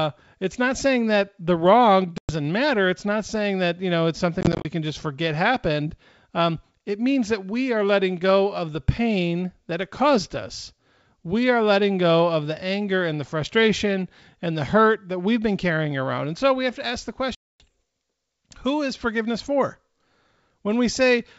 it's not saying that the wrong doesn't matter. It's not saying that, you know, it's something that we can just forget happened. Um, it means that we are letting go of the pain that it caused us we are letting go of the anger and the frustration and the hurt that we've been carrying around. And so we have to ask the question who is forgiveness for? When we say